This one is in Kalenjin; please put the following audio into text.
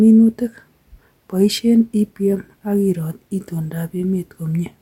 minutik ,boisie IPM akiroo itondob emet komye